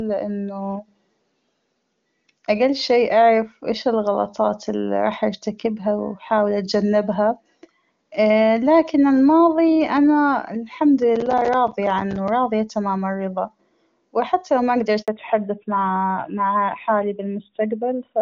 لأنه أقل شى أعرف أش الغلطات اللى راح أرتكبها وأحاول أتجنبها ، لكن الماضى أنا الحمد لله راضية عنه راضية تمام الرضا، وحتى لو ما قدرت أتحدث مع حالى بالمستقبل